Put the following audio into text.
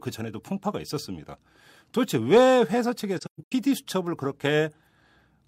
그 전에도 풍파가 있었습니다. 도대체 왜 회사 측에서는 PD 수첩을 그렇게